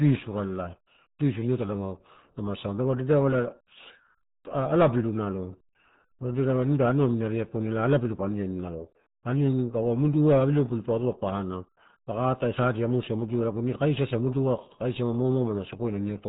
pisu rarelai, pisu niotola dapalama sasauina dapauaa dedeaua ah alabilu nalo. Nalo dedeaua nida anua amini ari atu atuni, ela alabilu pa aniani nalo. Aniani mudiuai alabilu pa irua lago pu anaeu, muka atai sa di amusia lago ine mudiuaiasa kaisi moamoaua lama sogoina nitouai.